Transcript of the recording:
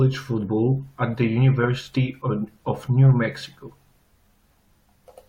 football at the University of New Mexico.